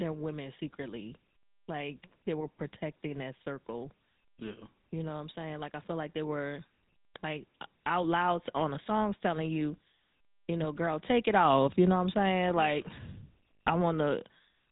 their women secretly. Like they were protecting that circle. Yeah. You know what I'm saying? Like I feel like they were like uh, out loud on a song telling you, you know, girl, take it off. You know what I'm saying? Like, I want to,